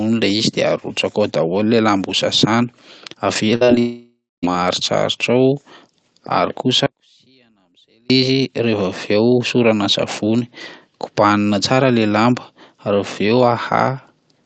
lay izy de arotsaka ao daholo lay lamba ho sasana, avela lay maharitraritra ao ary kosa lay izy rehefa avy eo hosorana savony, kobanina tsara lay lamba ary avy eo ahaha